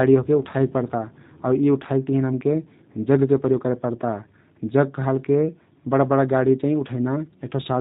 गाडी ओहके उठाईक पर्ता आउ यी उठाईक तहिन हमके जगके प्रयोग करेपर्ता । जग कहलके बडा बडा गाडी चाहिं उठैना एक ठो